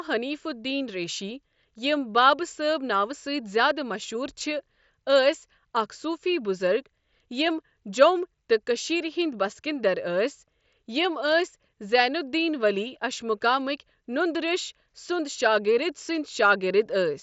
حنیٖف الدیٖن رِیٖشی یِمہٕ بابہٕ صٲب ناوٕ سٕتی زیٛادٕ مَشہوٗر چھِ ٲسی اَکھ صوٗفی بُزرگ یمہٕ جوٚم تہٕ کٔشیٖر ہِنٛدی بٔسکِنٛدَر ٲسی یمہٕ ٲسی زینُ الدیٖن ؤلی اَشمُقامٕکی نُنٛدٕ ریٛۆش سُنٛد شاگرد سٔنٛدی شاگرد أسی۔